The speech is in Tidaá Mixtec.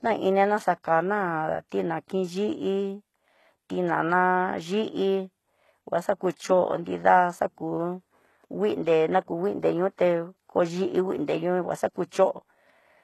nakanina xakana ha nakin yii tiana yi'í, nguakuchi nrida xaku, nguide na ko nguinde ñoté koyingui neyu naxakuchó